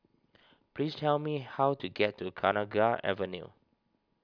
please tell me how to get to Kenanga Avenue